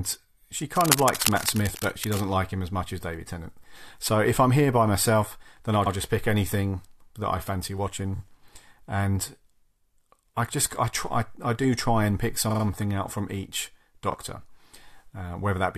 she kind of likes Matt Smith, but she doesn't like him as much as David Tennant. So if I'm here by myself, then I'll just pick anything that I fancy watching, and I just I try I do try and pick something out from each Doctor, uh, whether that be